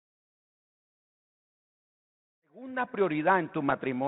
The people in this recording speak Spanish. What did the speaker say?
no son los bienes materiales, no. La segunda prioridad en tu matrimonio